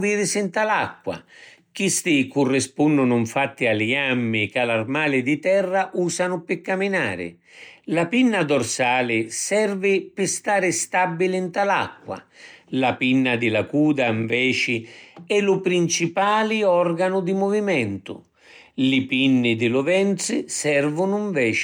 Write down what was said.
muvirisi nta l’acqua: chisti currispunnunu nfatti a li jammi ca l’armali di terra usanu pi caminari. La pinna dorsali servi pi stari stabili nta l’acqua. La pinna di la cuda nveci è lu principali organu di muvimentu. Li pinni di lu ventri servunu nveci